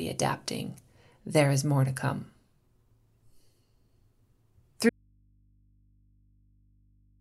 adapting. There is more to come. Through startling